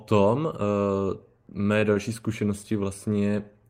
potom uh, mé další zkušenosti vlastně